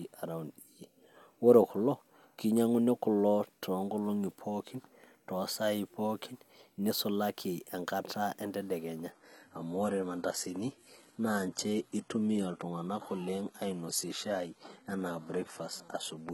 otii around iyie, ore kulo kinyiang'uni kulo too nkolong'i pokin toosaai pokin, nisulaki enkata entedekenya, amu ore irmandasini naa ninche itumia iltunganak kumok oleng ainosie shai anaa breakfast asubui.